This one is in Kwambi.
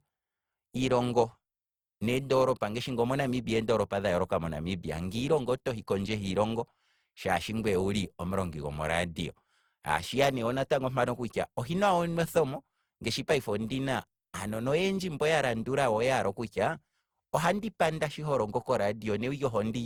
iilongo neendolopa ngashi ngoo monamibia eendolopa dha yooloka, ngiilongo otohi kondje hiilongo, shaashi ngwee owuli omulongi gomoradio, hashiya wo ne natango mpano kutya ohili enwethemo, ngaashi payife ondina aanona oyendji mbo yalandula wo yaala kutya ohandi panda sho holongo koradio newi lyohe ondi